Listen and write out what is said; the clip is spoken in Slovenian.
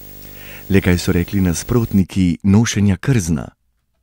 Le kaj so rekli nasprotniki nošenja krzna?